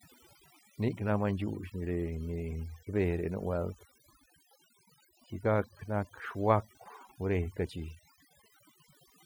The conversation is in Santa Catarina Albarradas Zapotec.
nic nac maiñ shuuch ni re ni rbe re nubuelt sigac nac shuacu huere cashi